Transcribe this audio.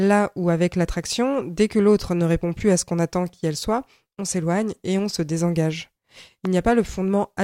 Là où avec l'attraction, dès que l'autre ne répond plus à ce qu'on attend qu'elle soit, on s'éloigne et on se désengage. Il n'y a pas le fondement